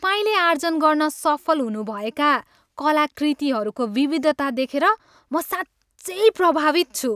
तपाईँले आर्जन गर्न सफल हुनुभएका कलाकृतिहरूको विविधता देखेर म साँच्चै प्रभावित छु।